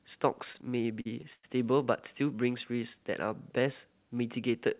stocks may be stable but still brings risk that are best mitigated